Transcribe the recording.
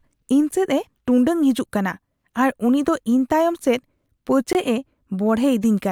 ᱤᱧ ᱥᱮᱫ ᱮ ᱴᱩᱸᱰᱟᱹᱝ ᱦᱤᱡᱩᱜ ᱠᱟᱱᱟ ᱟᱨ ᱩᱱᱤᱫᱚ ᱤᱧ ᱛᱟᱭᱚᱢ ᱥᱮᱡᱽ ᱯᱟᱹᱪᱟᱹᱜ ᱮ ᱵᱚᱲᱮᱭᱤᱫᱤᱧ